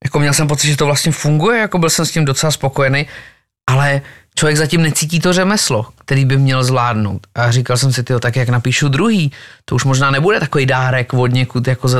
jako měl jsem pocit, že to vlastně funguje, jako byl jsem s tím docela spokojený, ale člověk zatím necítí to řemeslo, který by měl zvládnout. A říkal jsem si, tyjo, tak jak napíšu druhý, to už možná nebude takový dárek od někud jako ze